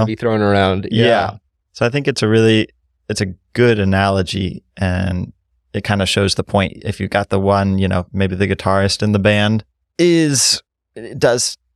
be thrown around. Yeah. yeah. So I think it's a really it's a good analogy and it kind of shows the point. If you got the one, you know, maybe the guitarist in the band is it does